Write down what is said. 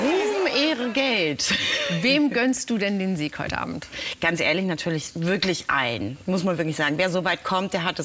Ruhm, Ehre, Geld. Wem gönnst du denn den Sieg heute Abend? Ganz ehrlich, natürlich wirklich allen. Muss man wirklich sagen. Wer so weit kommt, der hat es